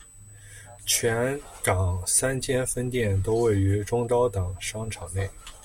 全港三间分店都位于中高档商场内。